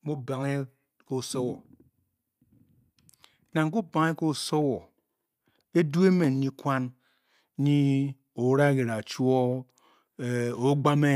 muu o-banghe ge osowo, nang e o-obanghe ke osowo, eduu e-men nyi kwan, nyii. o-ra ki ra chuoo, o-gbame